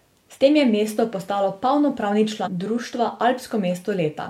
S tem je mesto postalo polnopravni član društva Alpsko mesto leta.